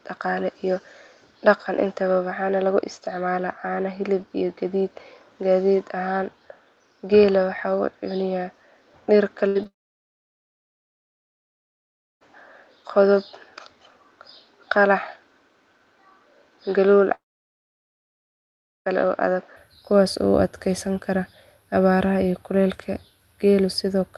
dhaqaale iyo dhaqan intaba waxaana lagu isticmaalaa caano hilib iyo gaadiid ahaan geela waxa uu cuniyaa dhir kala qodhob qalax galool kale oo adag kuwaasoo u adkeysan kara abaaraha iyo kulaylka geelu sidoo